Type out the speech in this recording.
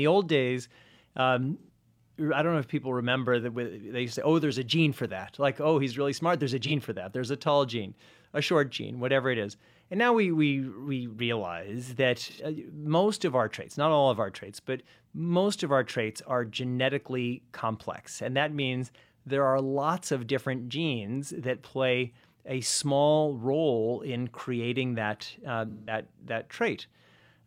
the old days. Um, I don't know if people remember that they used to say, "Oh, there's a gene for that." Like, "Oh, he's really smart. There's a gene for that. There's a tall gene, a short gene, whatever it is." And now we, we, we realize that uh, most of our traits, not all of our traits, but most of our traits are genetically complex. And that means there are lots of different genes that play a small role in creating that, uh, that, that trait.